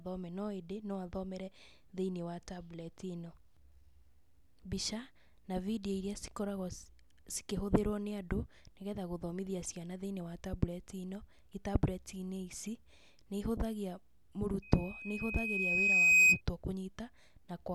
athome, no ĩndĩ no athomere thĩiniĩ wa tambureti ĩno. Mbica na video irĩa cikoragwo cikĩhũthĩrwi nĩ andũ nĩgetha gũthomithia ciana thĩiniĩ wa tambureti ĩno, itambureti-inĩ ici , nĩ ihuthagia mũrutwo, nĩ ihũthagĩria wĩra wa mũrutwo kũnyita na kwaga